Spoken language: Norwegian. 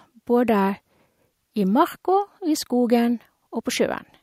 Både i marka, og i skogen og på sjøen.